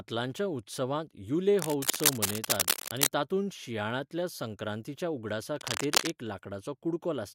नातलांच्या उत्सवांत युले हो उत्सव मनयतात आनी तातूंत शिंयाळ्यातल्या संक्रांतीच्या उगडासा खातीर एक लांकडाचो कुडको लासतात.